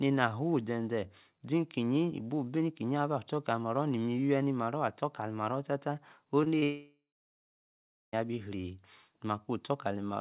neé, naa awuzeze zikigín- ibi aba stor Kalin Marto, Iwi wini-Marne, astor kalimarno teer tea wag, niaa be reyi maa kwaa Stor kalimarro,